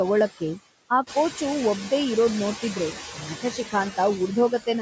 ತಗೊಳಕ್ಕೆ ಆ ಕೋಚು ಒಪ್ದೇ ಇರೋದ್ನೋಡ್ತಿದ್ರೆ ನಖಶಿಖಾಂತ ಉರ್ದ್ಹೋಗತ್ತೆ